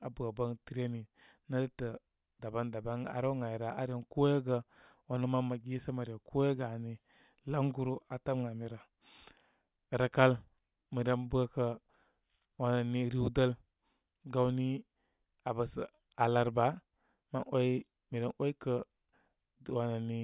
Abəbən training nétətə daban daban ar wow ən ayrə, aren koyegə wanu man mə gé sə mə me ko ye gə ani. Layguru atəm ən amirə. Rəkal mə ren bə kə wani riwdəl, gawni abə sə alarba, mə ‘way, miren ‘wakə wanani